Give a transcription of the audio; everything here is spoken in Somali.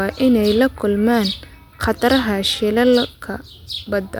inay la kulmaan khataraha shilalka badda.